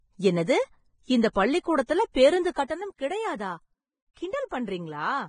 என்னது இந்த பள்ளிக்கூடத்துல பேருந்து கட்டணம் கிடையாதா? கிண்டல் பண்றீங்களா?